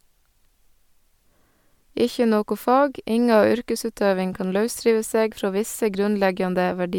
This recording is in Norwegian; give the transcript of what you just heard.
Ikkje noko fag, inga yrkesutøving, kan lausrive seg frå visse grunnleggjande